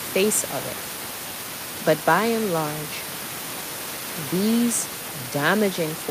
face of it. But by and large, these damaging